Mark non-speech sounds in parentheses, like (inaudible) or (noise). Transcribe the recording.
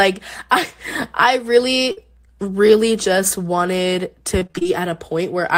Like (laughs) I I really really just wanted to be at a point where I